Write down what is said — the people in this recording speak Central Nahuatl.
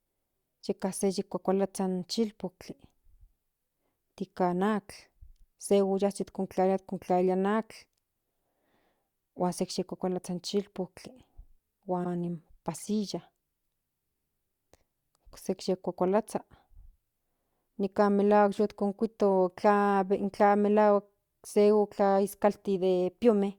Yeka se yikuakalazhan in chilpotli yeka in atl se ollatsin kontlalia in atl huan se kuakalakattl in chilpotl huan pzilla se yi kuakalakatl niikan melahuak yu konkuito intla melahuak yu konkuito tla melahuak se untla iskalti de piome